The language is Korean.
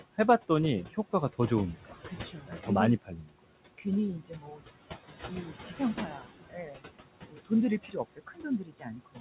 해봤더니 효과가 더 좋으니까. 그렇죠. 네, 더 많이 팔리는 거예요. 괜히 이제 뭐 이 지상파, 에 네. 뭐돈 들일 필요 없죠. 큰 돈 들이지 않고. 그렇죠.